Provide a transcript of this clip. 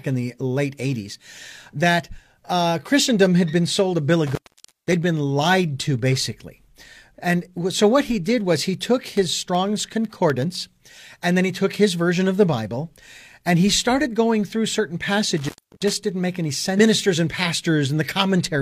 in the late 80s that uh, christendom had been sold a bill of they'd been lied to basically and so what he did was he took his strong's concordance and then he took his version of the bible and he started going through certain passages just didn't make any sense ministers and pastors and the commentaries